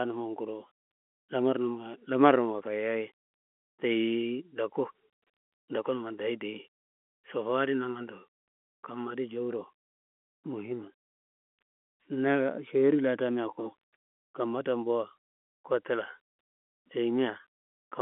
klanumun kuro, lamarnuma lamarnum wakayaye teyi ndoku ndokonuman dayi diyeyi, sobowu adi nangando kam adi jowuro muhim šori la tamea ko, kamma tambua kotula, ayimia